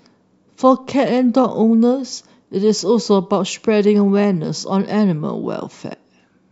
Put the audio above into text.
for cat and dog owners it is also about spreading awareness on animal welfare